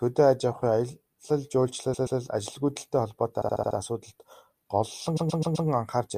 хөдөө аж ахуй, аялал жуулчлал, ажилгүйдэлтэй холбоотой асуудалд голлон анхаарч